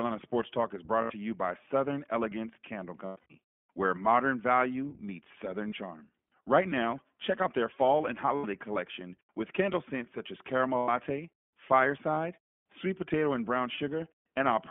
Carolina Sports Talk is brought to you by Southern Elegance Candle Company, where modern value meets Southern charm. Right now, check out their fall and holiday collection with candle scents such as caramel latte, fireside, sweet potato and brown sugar, and our